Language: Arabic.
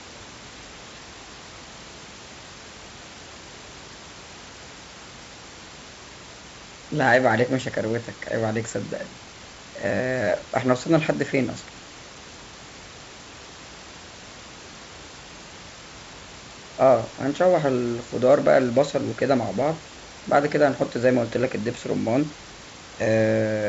لا عيب عليك مش هكروتك عيب عليك صدقني أه احنا وصلنا لحد فين اصلا اه هنشوح الخضار بقى البصل وكده مع بعض بعد كده هنحط زي ما قلت لك الدبس رمان أه